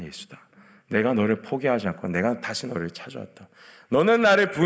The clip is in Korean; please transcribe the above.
예수다. 내가 너를 포기하지 않고 내가 다시 너를 찾아왔다. 너는 나를